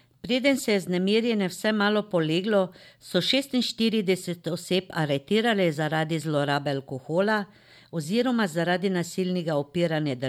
Preden se je vznemirjenje vsaj malo poleglo, so šestinštirideset oseb aretirali zaradi zlorabe alkohola, oziroma zaradi nasilnega upiranja